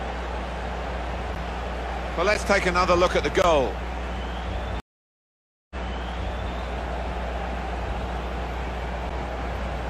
Well, let's take another look at the goal.